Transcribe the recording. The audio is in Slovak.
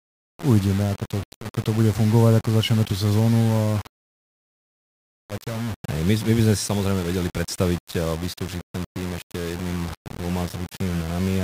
Uvidíme, ako to, ako to bude fungovať, ako začneme tú sezónu a Zatiaľ nie. Aj, my, my by sme si samozrejme vedeli predstaviť, a e, vystúžiť ten tým ešte jedným, dvoma zvučnými menami,